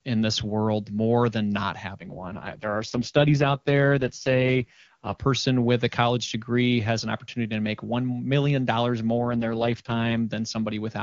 in this world more than not having one. I, there are some studies out there that say a person with a college degree has an opportunity to make $1 million more in their lifetime than somebody without